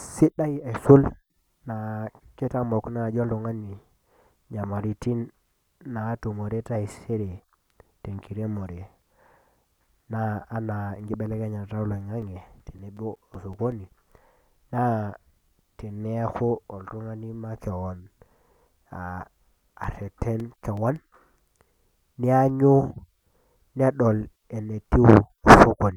sidai aisul naa keitamok naaji oltung'ani inyamaliritin naatumore taisere tenkiremore, naa anaa enkibelekenyata oloing'ang'e, tenebo o sokoni, naa teneaku oltung'ani makewon, areten kewon, neanyu nedol enetiu sokoni.